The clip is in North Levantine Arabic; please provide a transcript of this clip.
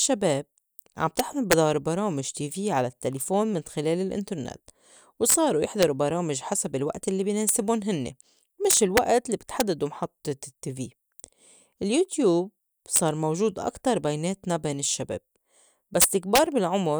الشّباب عم تحضَر برامج Tv على التّلفون من خِلال الإنترنت وصارو يحضرو برامج حسب الوئت الّي بي ناسِبُن هنّي مش الوئت الّي بتحدّدو محطّة ال Tv.اليوتيوب صار موجود أكتر بيناتنا بين الشّباب بس الكبار بالعُمُر